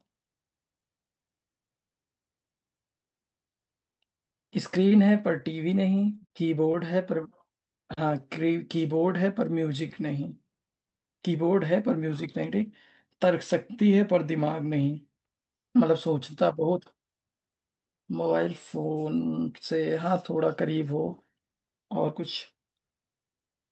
screen है पर TV नहीं कीबोर्ड है पर हाँ की, कीबोर्ड है पर म्यूजिक नहीं कीबोर्ड है पर म्यूजिक नहीं ठीक तर्क शक्ति है पर दिमाग नहीं मतलब सोचता बहुत मोबाइल फोन से हाँ थोड़ा करीब हो और कुछ